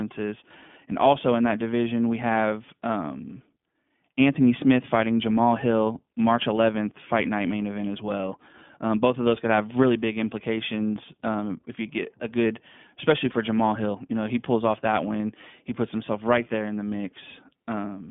performances. And also in that division, we have um, Anthony Smith fighting Jamal Hill March 11th fight night main event as well. Um, both of those could have really big implications um, if you get a good, especially for Jamal Hill. You know, he pulls off that win, he puts himself right there in the mix. Um,